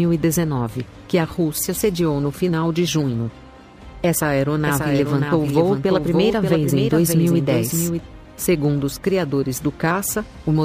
2019, que a Rússia sediou no final de junho. Essa aeronave levantou voo pela primeira vez em 2010. Segundo os criadores do caça, o